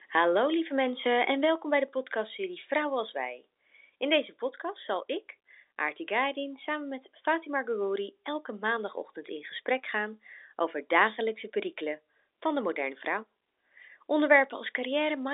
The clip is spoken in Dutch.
Hallo lieve mensen en welkom bij de podcastserie Vrouwen als wij. In deze podcast zal ik, Aarti Gaidin, samen met Fatima Gogori elke maandagochtend in gesprek gaan over dagelijkse perikelen van de moderne vrouw. Onderwerpen als carrière,